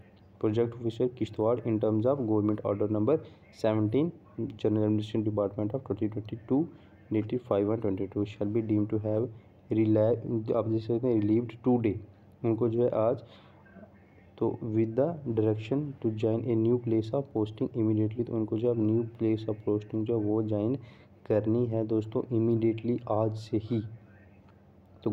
project officer Kishtwar in terms of government order number seventeen general administration department of twenty twenty two dated five one twenty two shall be deemed to have relieved आप देख सकते हैं relieved to day उनको जो है आज तो with the direction to join a new place of posting immediately तो उनको जो न्यू प्लेस ऑफ पोस्टिंग जो वो ज्वाइन करनी है दोस्तों इमीडिएटली आज से ही तो